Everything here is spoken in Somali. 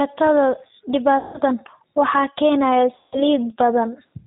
Dhibaatadan waxaa keenay saliid badan